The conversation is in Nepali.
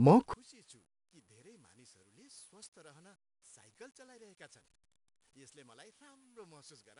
म खुसी छु कि धेरै मानिसहरूले स्वस्थ रहन साइकल चलाइरहेका छन्। यसले मलाई राम्रो महसुस